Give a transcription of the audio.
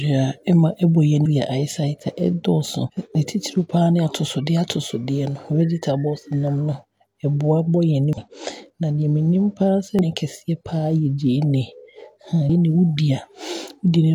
a ɛbɔ ani gyeene ka ho wani so,